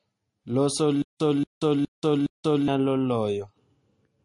Loso manyalo loyo